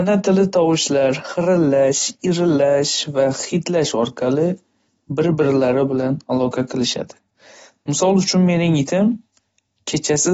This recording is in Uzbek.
tana tili tovushlar hirilash, irillash va hidlash orqali bir-birlari bilan aloqa qilishadi. Misol uchun mening itim kechasi